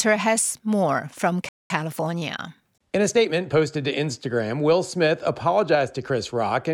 has more from California. In a statement posted to Instagram, Will Smith apologized to Chris Rock and